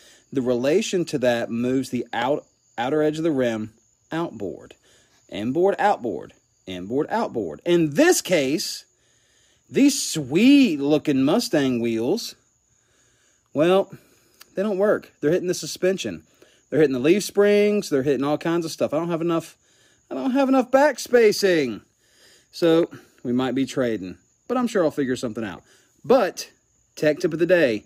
the relation to that moves the out, outer edge of the rim outboard inboard, outboard, inboard, outboard. In this case, these sweet looking Mustang wheels, well, they don't work. They're hitting the suspension. They're hitting the leaf springs. They're hitting all kinds of stuff. I don't have enough. I don't have enough back spacing. So we might be trading, but I'm sure I'll figure something out. But tech tip of the day,